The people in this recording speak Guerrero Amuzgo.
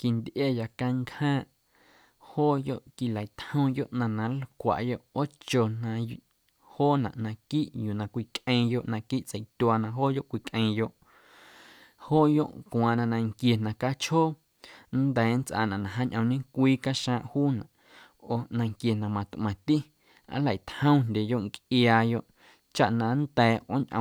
quintꞌiaya canjaaⁿꞌ jooyoꞌ quileitjomyoꞌ ꞌnaⁿ na nlcwaꞌyoꞌ ꞌoochonay joonaꞌ naquiiꞌ yuu na cwicꞌeeⁿyoꞌ naquiiꞌ tseityuaa na jooyoꞌ cwicꞌeeⁿyoꞌ jooyoꞌ ncwaaⁿ na nanquie na cachjoo nnda̱a̱ nntsꞌaanaꞌ na jaañꞌoom ñecwii caxjaaⁿꞌ juunaꞌ oo nanquie na matꞌmaⁿti nleitjomndyeyoꞌ ncꞌiaayoꞌ chaꞌ na nnda̱a̱ ꞌooñꞌomnaꞌ